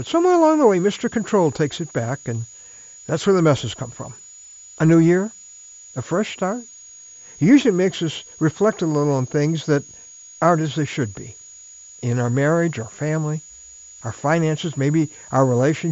somewhere along the way, Mr. Control takes it back, and that's where the messes come from. A new year, a fresh start. He usually makes us reflect a little on things that aren't as they should be in our marriage, our family, our finances, maybe our relationships.